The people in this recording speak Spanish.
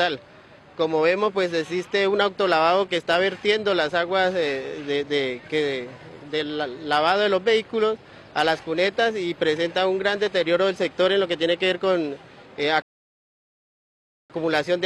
Como vemos, pues existe un autolavado que está vertiendo las aguas de, del lavado de los vehículos a las cunetas y presenta un gran deterioro del sector en lo que tiene que ver con eh, acumulación de